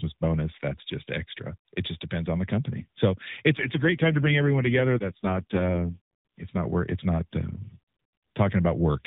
bonus, that's just extra. It just depends on the company. So it's it's a great time to bring everyone together. That's not uh, it's not work. it's not uh, talking about work